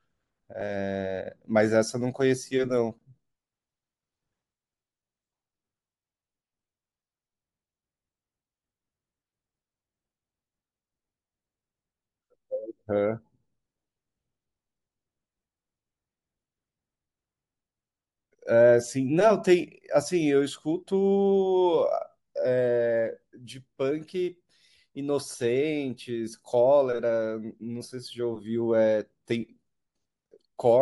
mas essa eu não conhecia, não. Aham. É, Assim, não, tem, assim, eu escuto é, de punk Inocentes, Cólera, não sei se já ouviu, é, tem